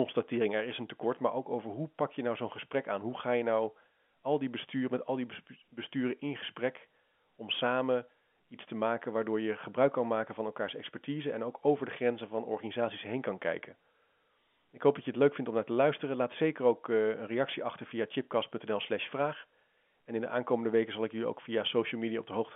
constatering, er is een tekort, maar ook over hoe pak je nou zo'n gesprek aan? Hoe ga je nou al die besturen met al die besturen in gesprek om samen iets te maken waardoor je gebruik kan maken van elkaars expertise en ook over de grenzen van organisaties heen kan kijken. Ik hoop dat je het leuk vindt om naar te luisteren. Laat zeker ook eh, een reactie achter via chipcast.nl/slash vraag. En in de aankomende weken zal ik jullie ook via social media op de hoogte